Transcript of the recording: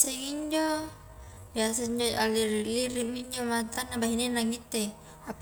injo biasa injo a liri-lirimi njo matana bahinenna ngittei appaka